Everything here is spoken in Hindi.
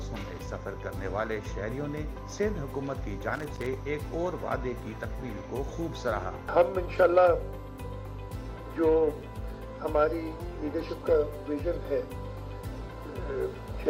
बसों में सफर करने वाले शहरियों ने सिंध हुकूमत की जानब से एक और वादे की तकमील को खूब सराहा हम इनशाला जो हमारी लीडरशिप का विजन है